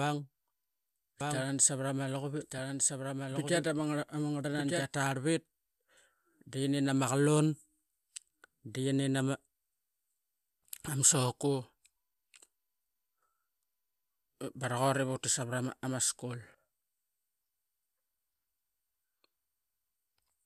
ip qataqarl nani savarama luqup ip bigia da ma ngarlangi tkia tarlvit di yinin ama qalaun ama soku ip baraqaut ivutit savarama school.